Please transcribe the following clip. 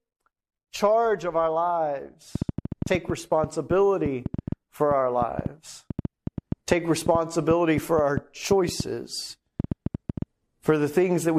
charge of our lives, take responsibility for our lives, take responsibility for our choices, for the things that we